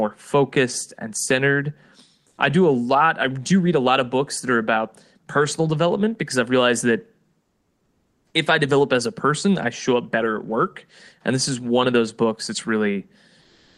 more focused and centered. I do a lot, I do read a lot of books that are about personal development because I've realized that if I develop as a person, I show up better at work. And this is one of those books that's really,